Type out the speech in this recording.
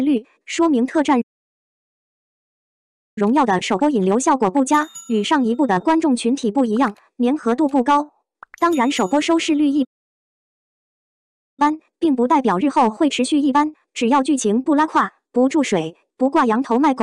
率，说明《特战荣耀》的首播引流效果不佳，与上一部的观众群体不一样，粘合度不高。当然，首播收视率一般，并不代表日后会持续一般。只要剧情不拉胯、不注水、不挂羊头卖狗